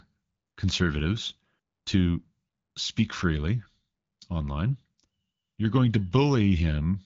conservatives to speak freely online, you're going to bully him